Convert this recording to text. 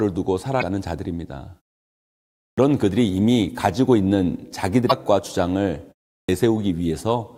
두고 살아가는 자들입니다. 그런 그들이 이미 가지고 있는 자기들의 생각과 주장을 내세우기 위해서